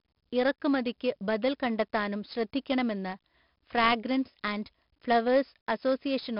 ഇറക്കുമതിക്കു ബദല്‍ കണ്ടെത്താനും ശ്രദ്ധിക്കണമെന്ന് ഫ്രാഗ്രന്സ് ആന്ഡ് ഫ്ളേവേഴ്സ് അസോസിയേഷനോട്